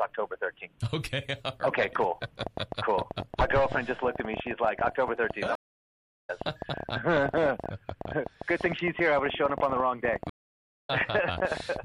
October 13th. Okay. Right. Okay, cool. Cool. My girlfriend just looked at me. She's like, October 13th. I'm like, oh, okay, yes. Good thing she's here. I would have shown up on the wrong day.